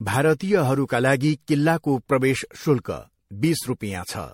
भारतीयहरूका लागि किल्लाको प्रवेश शुल्क बिस रुपियाँ छ।